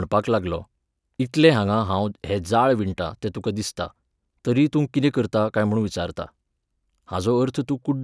म्हणपाक लागलो, इतलें हांगा हांव हें जाळ विणटां तें तुकां दिसता, तरीय तूं कितें करता काय म्हुणून विचारता? हाचो अर्थ तूं कुड्डो